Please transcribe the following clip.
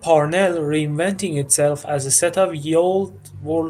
Parnell re-inventing itself as a set of "Ye Olde Worlde